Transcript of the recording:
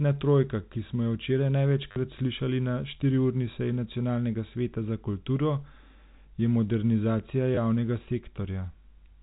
trojka, ki smo jo včeraj največkrat slišali na štiriurni seji nacionalnega sveta za kulturo, je modernizacija javnega sektorja.